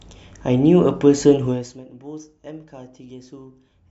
I knew A Person Who has Met Both M Karthigesu and